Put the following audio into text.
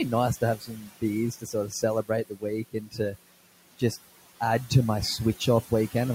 been nice to have some beers to sort of celebrate the week and to just add to my switch off weekend. I'm